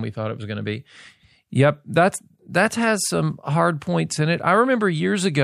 we thought it was going to be. Yep, that's that has some hard points in it. I remember years